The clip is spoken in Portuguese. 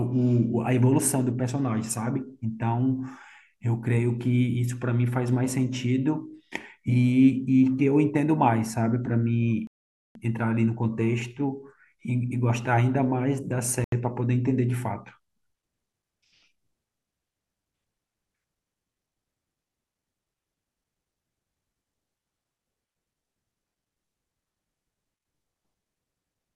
o, a evolução do personagem, sabe? Então, eu creio que isso para mim faz mais sentido e, e que eu entendo mais, sabe? Para mim entrar ali no contexto e, e gostar ainda mais da série para poder entender de fato.